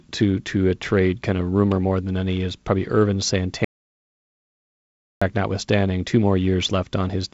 to to a trade kind of rumor more than any is probably Ervin Santana. notwithstanding, two more years left on his